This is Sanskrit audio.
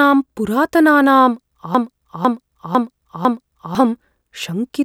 पुरातनानां अहं शङ्कित